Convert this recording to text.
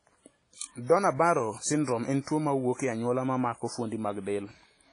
Donnai Barrow syndrome en tuo mawuok e anyuola mamako fuondi mag del